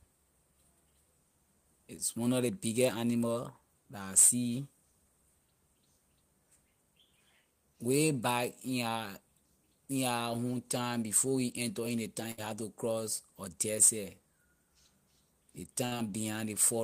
is one of ley biggest animal la I see way back in our in our home town before you enter in ley town you have to cross a dessert ley town behind ley